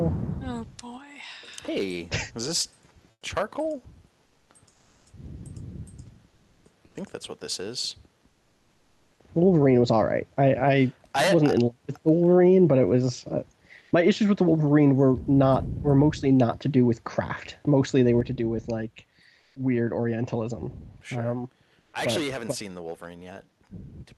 Oh boy. Hey, is this charcoal? I think that's what this is. Wolverine was all right. I I, I wasn't I, in love with Wolverine, but it was. Uh, my issues with the Wolverine were not were mostly not to do with craft. Mostly they were to do with like weird Orientalism. Sure. Um, I actually but, haven't but, seen the Wolverine yet. To be fair,